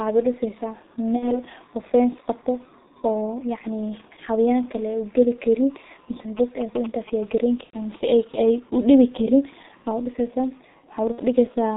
u dhisaysaa oo fence qabto oo yaani xayawaan kale u geli karin umseysas ay dhadku interfere iyo garin karin si ay ay u dhibi karin ha u dhiisa hab dhigaysa